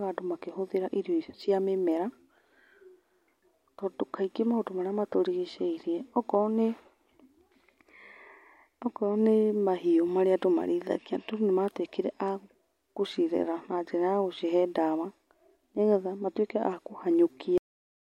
andũ makĩhũthĩra irio cia mĩmera, tondũ kaingĩ maũndũ marĩa matũrigicĩirie, okorwo nĩ, okorwo nĩ mahiũ arĩa andũ marĩithagia, andũ nĩ matuĩkire a gũcirera na njĩra ya gũcihe ndawa, nĩgetha matuĩke a kũhanyũkia,